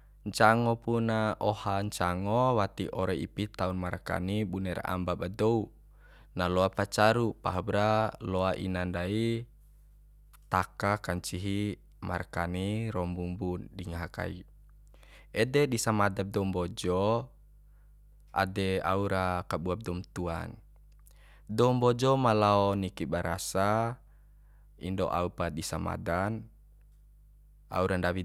Ncango puna oha ncango wati ore ipi tauna markani bune ra amba ba dou na loa pa caru pahup ra loa ina ndai taka kancihi markani ro mbumbu di ngaha kai ede di samadap dou mbojo ade au ra kabuab dou tuan dou mbojo ma lao niki ba rasa ondo au pa di samadan au ra ndawi